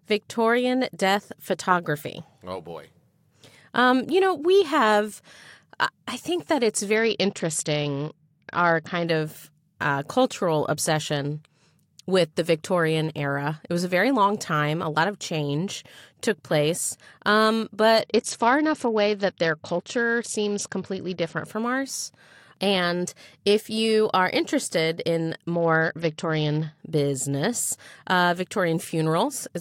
Victorian death photography. Oh boy. Um, you know, we have, uh, I think that it's very interesting, our kind of uh, cultural obsession with the Victorian era. It was a very long time, a lot of change took place, um, but it's far enough away that their culture seems completely different from ours. And if you are interested in more Victorian business, uh, Victorian Funerals is